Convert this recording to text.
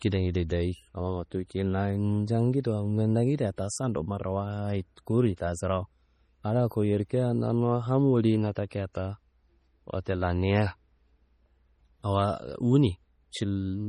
kidangede dayi hamamá ñando-ñandongedea ta sandu marawayid kawuriyi ta sirawu a la foyiyorcia nannu ham woliyina takia ta wote lannia. Awowa wuni, šul